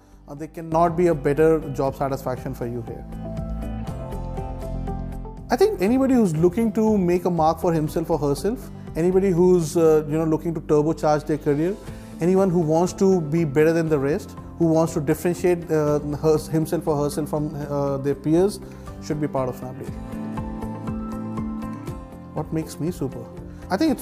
uh, there cannot be a better job satisfaction for you here. I think anybody who's looking to make a mark for himself or herself, anybody who's uh, you know looking to turbocharge their career, anyone who wants to be better than the rest, who wants to differentiate uh, her, himself or herself from uh, their peers should be part of family. What makes me super? I think it's